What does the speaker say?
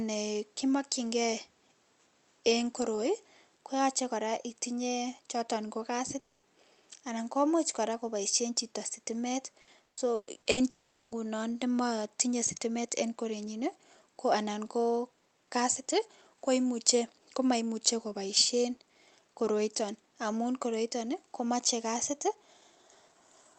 nekimokchi ngee en koroi koyochen itinye choton kasit ii komuch koboisien chito koraa sitimet, so en ngunon nemotindo sitimet en korenyin ii ko anan kokasit ii koimuche, komoimuche koboisien koroiton, amun koroiton ii komoche kasit ii